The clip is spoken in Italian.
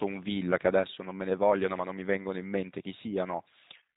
Villa, che adesso non me ne vogliono, ma non mi vengono in mente chi siano.